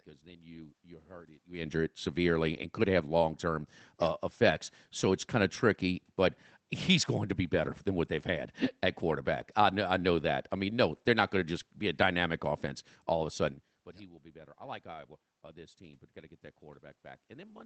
because right. then you you hurt it, you injure it severely, and could have long term uh, effects. So it's kind of tricky. But he's going to be better than what they've had at quarterback. I know, I know that. I mean, no, they're not going to just be a dynamic offense all of a sudden, but he will be better. I like Iowa, uh, this team, but got to get that quarterback back. And then Monday